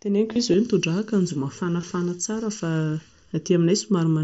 Teneniko izy hoe mitondrà akanjo mafanafana tsara fa aty aminay somary